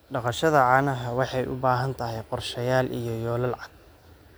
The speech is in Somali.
Dhaqashada caanaha waxay u baahan tahay qorshayaal iyo yoolal cad.